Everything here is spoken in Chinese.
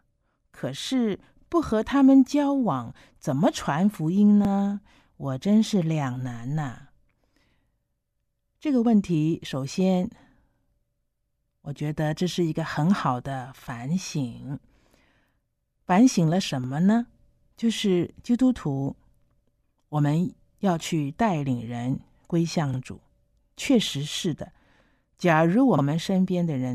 可是不和他们交往，怎么传福音呢？我真是两难呐。这个问题，首先，我觉得这是一个很好的反省。反省了什么呢？就是基督徒，我们要去带领人。归向主，确实是的。假如我们身边的人